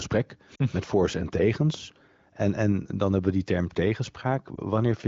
gesprek hm. met voor's en tegens. En, en dan hebben we die term tegenspraak. Wanneer vindt